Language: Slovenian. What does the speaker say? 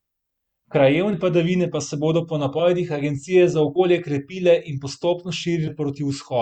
Krajevne padavine pa se bodo po napovedih agencije za okolje krepile in postopno širile proti vzhodu.